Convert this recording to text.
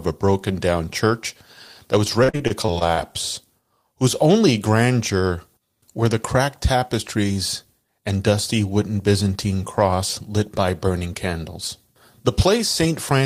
a broken down church that was ready to collapse, whose only grandeur were the cracked tapestries and dusty wooden Byzantine cross lit by burning candles. The place St.